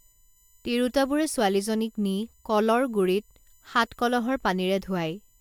তিৰোতাবোৰে ছোৱালীজনীক নি কলৰ গুড়িত সাতকলহৰ পানীৰে ধুৱায়